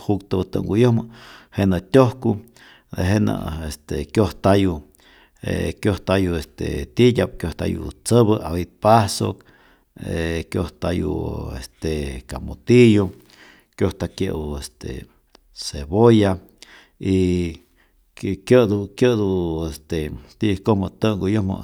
juktä tä'nhkuyojmä jenä tyojku, tejenä este kyojtayu ee kyojtayu este titya'p, kyojtayu tzäpä', apit pasok, ee kyojtayu este kamotiyu, kyojtakye'u este cebolla yy kyä'tä kyä'tu este ti'yäjkojmä tä'nkuyojmä